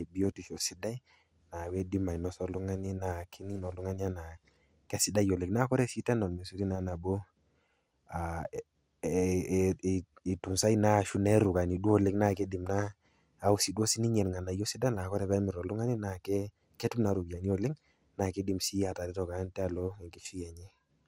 biotisho sidai aaku eidim ainosa oltung'ani naa kening naa oltung'ani aa kesidai oleng. Ore sii tena olmesuri nabo eitunsai naa ashu nerukani duo oleng naa keidim naa ayau sii duo sininye ilng'anayo sidan naa ore pee emir oltung'ani naa ketum naa iropiani oleng naa keidim sii atareto kewan tialo enkishui enye.